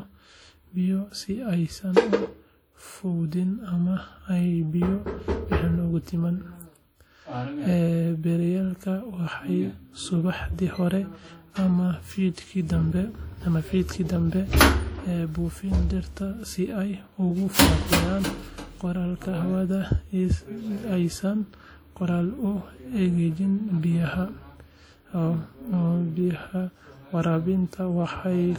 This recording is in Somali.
biyo si aysan u fowdin ama aanay biyo badani uga luntin. Beeralayda waxay subaxdii hore ama fiidkii dambe buufiyaa dhirta si ay uga faa’iidaystaan qoyaanka hawada isla markaana aysan qorraxdu u engejin biyaha. Waraabintani waxay